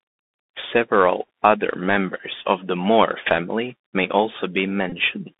Several other members of the Moore family may also be mentioned.